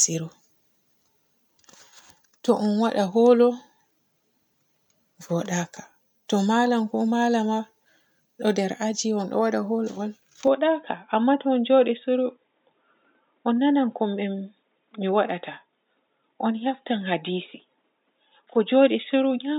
siru. To on waada hoolu vodaka, to mallam ko mallama ɗo nder aji on ɗo waada hoolu vodaka, amma to on njoodi shiru om nana ko ben-mi waadata, on heftan hadisi, ko njoodi shiru